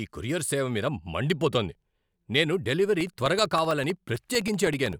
ఈ కొరియర్ సేవ మీద మండిపోతోంది. నేను డెలివరీ త్వరగా కావాలని ప్రత్యేకించి అడిగాను,